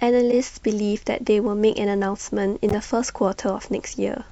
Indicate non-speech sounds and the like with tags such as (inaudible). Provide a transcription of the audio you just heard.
analysts believe that they will make an announcement in the first quarter of next year (noise)